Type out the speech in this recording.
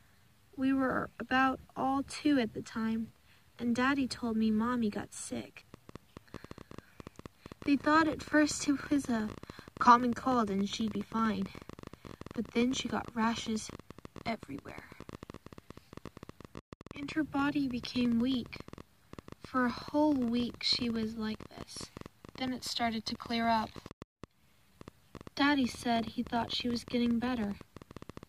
We were about all two at the time, and Daddy told me Mommy got sick. They thought at first it was a common cold and she'd be fine, but then she got rashes everywhere. And her body became weak. For a whole week she was like this. Then it started to clear up. Daddy said he thought she was getting better.